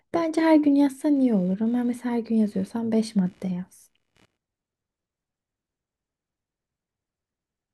bence her gün yazsan iyi olur ama mesela her gün yazıyorsan 5 madde yaz.